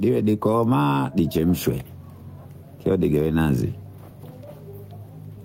ndiidikoma ichemshwe kiodokoinaze.